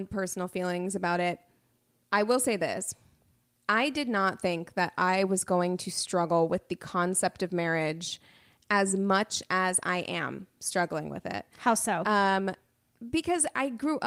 personal feelings about it, I will say this I did not think that I was going to struggle with the concept of marriage as much as I am struggling with it. How so? Um, because I grew